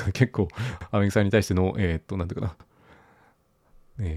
で結構、青柳さんに対しての、えっと、なんていうかな、え